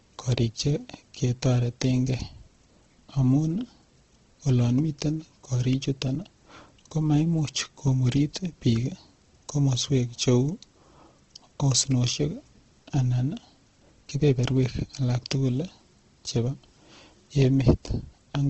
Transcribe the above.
korik Che ketoreten ge amun olon miten korichuto ko maimuch komurit bik komoswek cheu osnosiek anan keberberwek alak tugul chebo emet